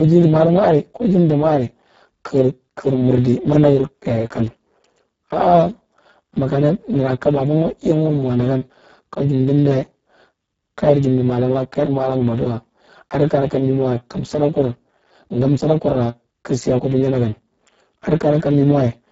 jari mallumma are ko umdi damo are ka gre mirdi murnaa gre yaye kal, a a ma kana baban wa iyan wa mo d gan, ko jummchi umda kajar jumhi mallumma ka jar mo alaga duwa adikana me mawa adi kana me una wa ka sida kur ga sidakura kagu siakoduyae dagan adi ka me ma wa